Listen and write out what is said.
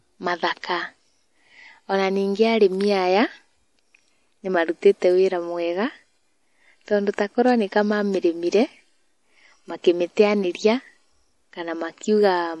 mathaka. Ona ningĩ arĩmi aya, nĩmarutĩte wĩra mwega, tondũ takorwo nĩ kamamĩrĩmire, makĩmĩteanĩria kana makiuga